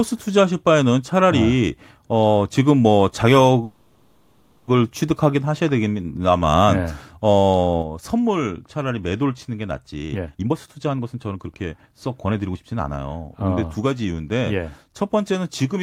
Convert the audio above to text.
투자하실 바에는 차라리 네. 어 지금 뭐 자격을 취득하긴 하셔야 되겠니만 네. 어 선물 차라리 매도를 치는 게 낫지. 예. 인버스 투자하는 것은 저는 그렇게 썩 권해드리고 싶지는 않아요. 근데 어. 두 가지 이유인데 예. 첫 번째는 지금이 과연